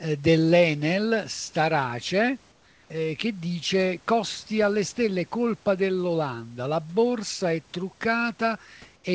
eh, dell'Enel Starace, eh, che dice costi alle stelle colpa dell'Olanda, la borsa è truccata e